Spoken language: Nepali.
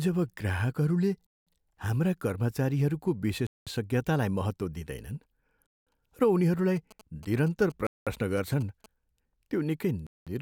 जब ग्राहकहरूले हाम्रा कर्मचारीहरूको विशेषज्ञतालाई महत्त्व दिँदैनन् र उनीहरूलाई निरन्तर प्रश्न गर्छन्, त्यो निकै